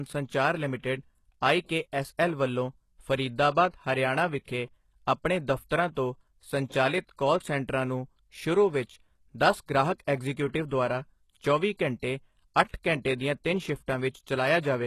ਸੰਚਾਰ limited IKSL ਵੱਲੋਂ ਫਰੀਦਾਬਾਦ, ਹਰਿਆਣਾ ਵਿਖੇ ਆਪਣੇ ਦਫ਼ਤਰਾਂ ਤੋਂ ਸੰਚਾਲਿਤ ਕਾਲ ਸੈਂਟਰ ਨੂੰ ਸ਼ੁਰੂ ਵਿੱਚ ਦਸ ਗ੍ਰਾਹਕ ਐਗਜ਼ੀਕਿਊਟਿਵ ਦੁਆਰਾ ਚੌਵੀ ਘੰਟੇ ਅੱਠ ਘੰਟੇ ਦੀਆ ਤਿੰਨ ਸਿਫਟਾਂ ਵਿੱਚ ਚਲਾਇਆ